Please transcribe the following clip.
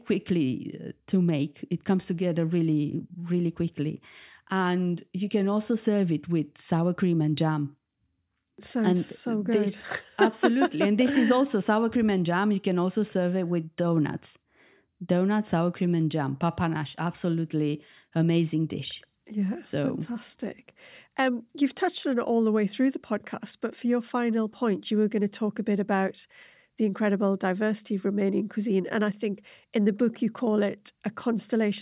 quickly uh, to make. It comes together really, really quickly, and you can also serve it with sour cream and jam. Sounds and so good. This, absolutely. and this is also sour cream and jam. You can also serve it with donuts. Donuts, sour cream, and jam. Papanași, absolutely amazing dish. Yeah, so fantastic. Um, you've touched on it all the way through the podcast, but for your final point, you were going to talk a bit about the incredible diversity of Romanian cuisine. And I think in the book you call it a constellation